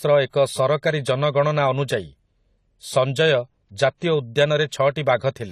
ଏକ ସରକାରୀ ଜନଗଣନା ଅନୁଯାୟୀ, ସଞ୍ଜୟ ଜାତୀୟ ଉଦ୍ୟାନରେ ଛଅଟି ବାଘ ଥିଲେ